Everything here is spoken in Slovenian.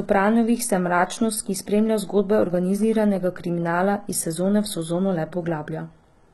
Sopranovih se mračnost, ki spremlja zgodbe organiziranega kriminala, iz sezone v sezono le poglablja.